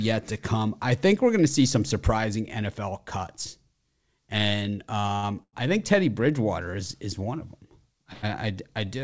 yet to come. I think we're going to see some surprising NFL cuts. And um, I think Teddy Bridgewater is, is one of them. I, I, I do.